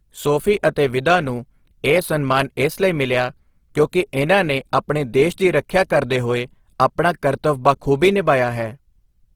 ਸੋਫ਼ੀ ਅਤੇ ਵਿਦਾ ਨੂੰ ਇਹ ਸਨਮਾਨ ਇਸ ਲਈ ਮਿਲਿਆ, ਕਿਉਕਿ ਇਨ੍ਹਾਂ ਨੇ ਆਪਣੇ ਦੇਸ਼ ਦੀ ਰੱਖਿਆ ਕਰਦੇ ਹੋਏ ਆਪਣਾ ਕਰਤੱਵ ਬਾਖੂਬੀ ਨਿਭਾਇਆ ਹੈ।